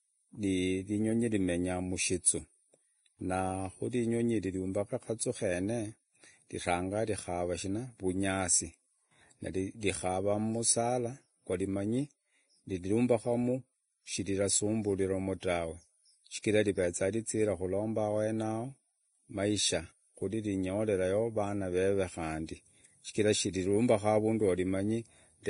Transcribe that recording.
rimenya mkizuu na wirinyonyi yiri vyimbaka akazuu kene rijaga kucheka uvunyasirikava msara gwarimanyi rirumbakamu sisirasumburamu dave chigara riveza rizee koromba ahare yao amaisha kure riranyorerao avana veve kande chigara vyumbaka avundu arimanyi